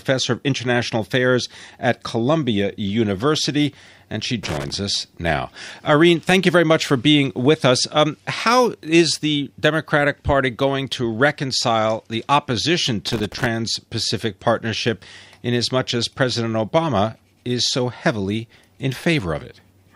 Professor of International Affairs at Columbia University and she joins us now. Irene, thank you very much for being with us. Um, how is the Democratic Party going to reconcile the opposition to the Trans Pacific Partnership, in as much as President Obama is so heavily in favor of it?